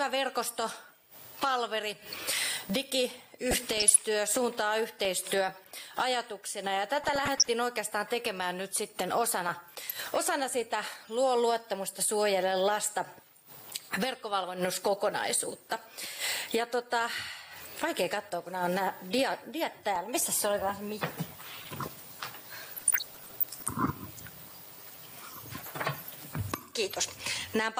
verkosto palveri, digiyhteistyö, suuntaa yhteistyö ajatuksena. Ja tätä lähdettiin oikeastaan tekemään nyt sitten osana, osana sitä luo luottamusta suojelle lasta verkkovalvennuskokonaisuutta. Ja tota, vaikea katsoa, kun nämä on nämä dia, diat täällä. Missä se oli se mikki? Kiitos. Näen